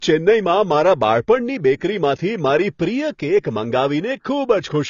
ચેન્નઈમાં મારા બાળપણની બેકરીમાંથી મારી પ્રિય કેક મંગાવીને ખૂબ જ ખુશ